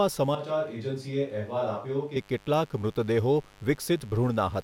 સમાચાર એજન્સીએ અહેવાલ આપ્યો કે કેટલાક મૃતદેહો વિકસિત ભ્રૂણના